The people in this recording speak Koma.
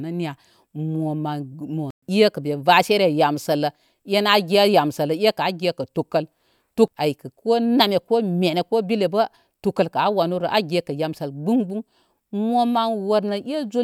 nə niya mo mən ekə mə vasere yamsələ e na ágé yamsələ kə a gekə tukəl aikə ko nama ko menə ko bilə bə tukəl kə a wanurə ágé kə yamsəl gbaŋ gbəŋ. Mo mən wəl nə é zul